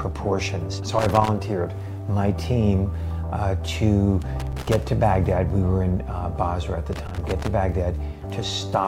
proportions. So I volunteered my team uh, to get to Baghdad. We were in uh, Basra at the time, get to Baghdad to stop